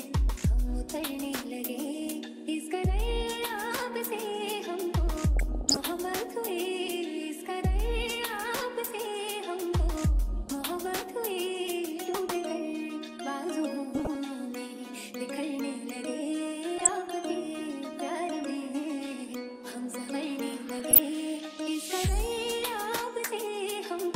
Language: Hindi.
हम उतरने लगे लगे इस आप से हमको